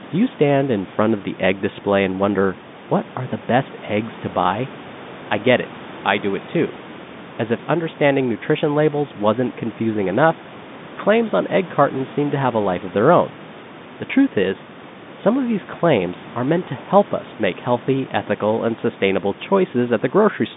Do you stand in front of the egg display and wonder, what are the best eggs to buy? I get it. I do it too. As if understanding nutrition labels wasn't confusing enough, claims on egg cartons seem to have a life of their own. The truth is, some of these claims are meant to help us make healthy, ethical, and sustainable choices at the grocery